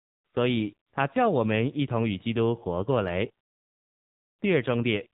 所以他叫我们一同与基督活过来。第二重点，